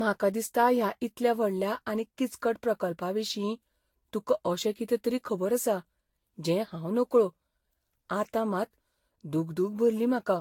म्हाका दिसता ह्या इतल्या व्हडल्या आनी किचकट प्रकल्पाविशीं तुका अशें कितें तरी खबर आसा, जें हांव नकळो. आतां मात दुगदूग भरली म्हाका.